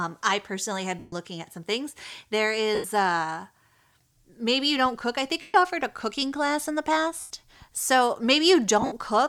um, I personally had looking at some things. There is uh, maybe you don't cook. I think offered a cooking class in the past. So maybe you don't cook,